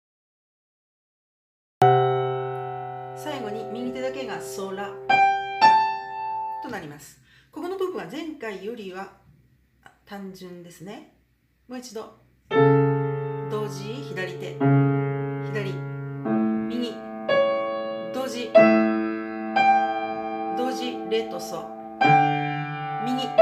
最後に右手だけがソラとなりますここの部分は前回よりは単純ですねもう一度同時左手左右同時同時レとソ右